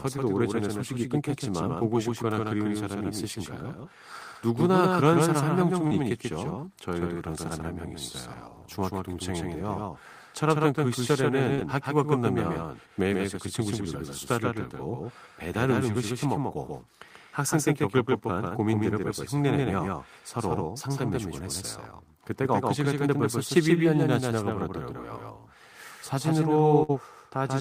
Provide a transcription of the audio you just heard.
서디도 오래전에 소식이 끊겼지만 보고 싶거나 그리운 사람이 있으신가요? 누구나 그런 사람 한 명쯤은 있겠죠. 저에게도 그런 사람이 한 명 있어요. 중학교 동창인데요. 철없던 그 시절에는 학교가 끝나면 매일같이 그 친구 집에 가서 수다를 떨고 배달 음식을 시켜 먹고 학생 때 겪을 법한 고민들을 벌써 흉내내며 서로 상담해주곤 했어요. 그때가 엊그제 같은데 벌써 11년이나 지나가 버렸더라고요. 사진으로